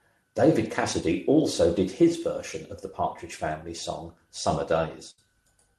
David Cassidy also did his version of the Partridge Family song, "Summer Days".